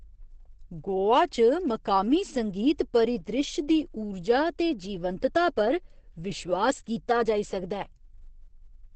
गोवा च मकामी संगीत परिद्रिश्श दी ऊर्जा ते जीवंतता पर विश्वास कीता जाई सकदा ऐ।